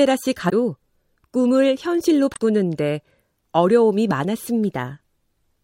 씨 가족에게도 꿈을 현실로 바꾸는데 어려움이 많았습니다.